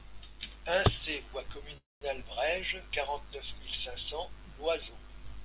un C voie Communale Bréges, quarante-neuf mille cinq cents Nyoiseau